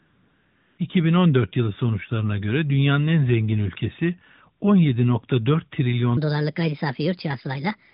2014 yılı sonuçlarına göre dünyanın en zengin ülkesi 17.4 trilyon dolarlık gayri safi yurt içi hasılayla